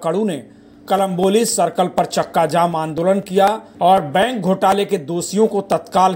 कड़ू ने कलम्बोली सर्कल पर चक्का जाम आंदोलन किया और बैंक घोटाले के दोषियों को तत्काल